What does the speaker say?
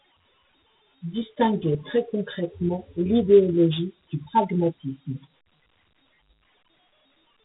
distinguer très concrètement l’idéologie du pragmatisme.